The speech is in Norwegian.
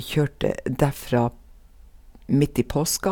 kjørte derfra midt i påska,